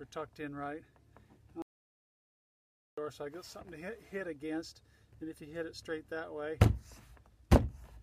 are tucked in right. I door so I get something to hit, hit against, and if you hit it straight that way,